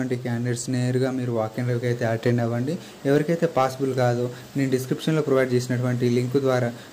candidates నేరుగా మీరు walk and అయితే అటెండ్ అవ్వండి ఎవరికైతే పాసిబుల్ కాదో నేను డిస్క్రిప్షన్లో ప్రొవైడ్ చేసినటువంటి లింక్ ద్వారా